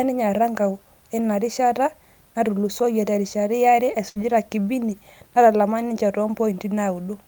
ninye Erankau end rishata natulusoyie terishata iare esujita kibni, natalama ninje too pointi naudo